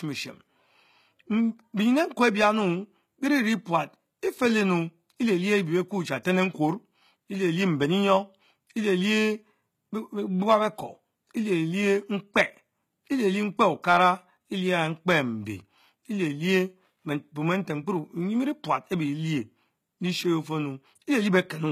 tsnim. Bienyin Ekre ebianu berinie puat, Epeleanu elielied abie be kwonchie atenekworr elielien mberenyoh, elielieh begbegba beko, ehehlieh mkpeh okara eliah mape mbe, bepum ehh ntem sporo Blielien Sheich bepu baenyom bierie puat abielien lishich exier ofnehmy, Clientie bekenu,